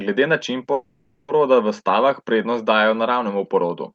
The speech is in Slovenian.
Glede načina poroda v stavah prednost dajejo naravnemu porodu